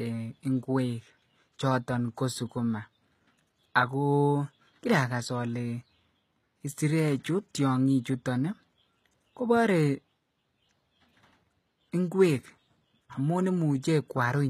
ngweek choton ko suguma, agoo kiragas ole isireek chu tyongiik chuton iih koboree ngweek amuun imuche kwaruny